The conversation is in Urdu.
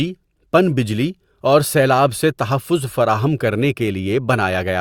پن بجلی اور سیلاب سے تحفظ فراہم کرنے کے لیے بنایا گیا